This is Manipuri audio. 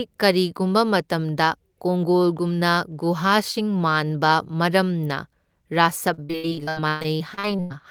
ꯀꯔꯤꯒꯨꯝꯕ ꯃꯇꯝꯗ ꯀꯣꯡꯒꯣꯜꯒꯨꯝꯕ ꯒꯨꯍꯥꯁꯤꯡ ꯃꯥꯟꯕ ꯃꯔꯝꯅ ꯔꯥꯁꯞꯕꯦꯔꯤꯒ ꯃꯥꯟꯅꯩ ꯍꯥꯢꯅ